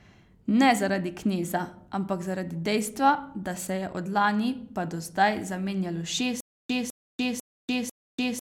Ne zaradi Kneza, ampak zaradi dejstva, da se je od lani pa do zdaj zamenjalo šest